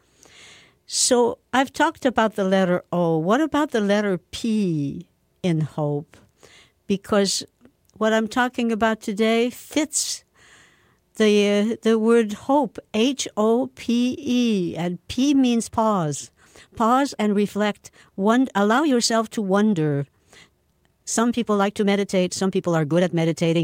So I've talked about the letter O. What about the letter P in hope? Because what I'm talking about today fits the uh, the word hope, H O P E, and P means pause. Pause and reflect. One, allow yourself to wonder. Some people like to meditate. Some people are good at meditating